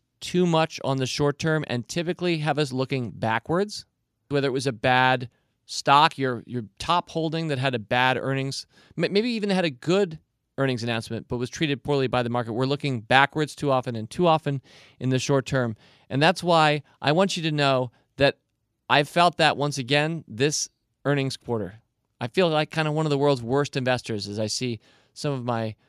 too much on the short term and typically have us looking backwards, whether it was a bad stock, your your top holding that had a bad earnings, maybe even had a good earnings announcement but was treated poorly by the market. We're looking backwards too often and too often in the short term. And that's why I want you to know that I felt that once again this earnings quarter. I feel like kind of one of the world's worst investors as I see some of my